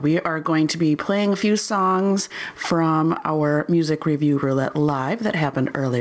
we are going to be playing a few songs from our Music Review Roulette Live that happened earlier